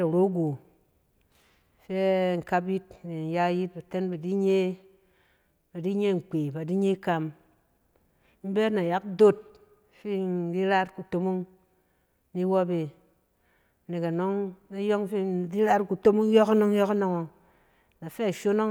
arogo fɛ in kap yit, in ya yit, ba ten ba di nye nkpwe, ba di nye ikam. in bɛ yit nayak doot fin in di ra yit kutomong ni wɔp e. Nek aɔng. ayɔng fi in di ra yit kutomong yɔkɔnɔng yɔkɔnɔng. Afɛ song